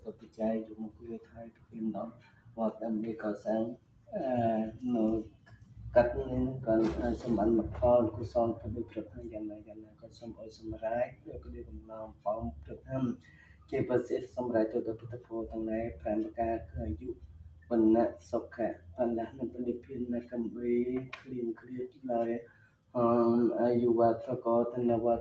ទៅបច្ច័យយកមកគួយថៃប្រគំដល់វត្តដើម្បីកសាងនៅកាត់នេះនឹងក៏សម្បត្តិមកផលកុសលទៅដូចប្រធានយ៉ាងណាយ៉ាងណាក៏សូមឲ្យសម្រេចដោយក្តីបំណងបងប្រធានជាប្រសិទ្ធសម្រេចទៅដល់ពុទ្ធពលទាំងណែ5ប្រការគឺអាយុវណ្ណៈសុខៈបណ្ដានឹងបដិភិនកម្មបីគ្លៀងគ្លៀតឡើយអាយុវត្ថកោធនវត